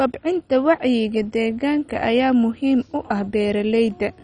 Kobcinta wacyiga deegaanka ayaa muhiim u ah beeralayda.